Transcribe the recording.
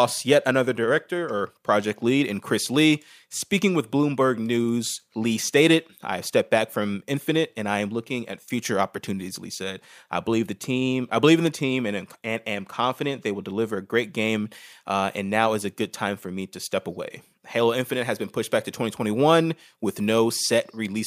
lost yet another director or project lead in Chris Lee. Speaking with Bloomberg News, Lee stated, I have stepped back from Infinite and I am looking at future opportunities, Lee said. I believe the team, I believe in the team and, and am confident they will deliver a great game. Uh, and now is a good time for me to step away. Halo Infinite has been pushed back to 2021 with no set release